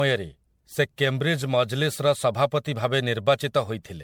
ସମୟରେ, ସେ କେମ୍‌ବ୍ରିଜ୍ ମଜ୍‌ଲିସ୍‌ର ସଭାପତି ଭାବେ ନିର୍ବାଚିତ ହୋଇଥିଲେ